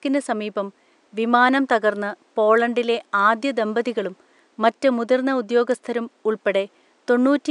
സമീപം വിമാനം തകർന്ന് പോളണ്ടിലെ ആദ്യ ദമ്പതികളും മറ്റ് മുതിർന്ന ഉദ്യോഗസ്ഥരും ഉൾപ്പെടെ തൊണ്ണൂറ്റിആറ്